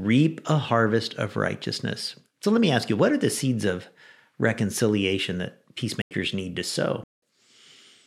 reap a harvest of righteousness. So let me ask you what are the seeds of reconciliation that peacemakers need to sow?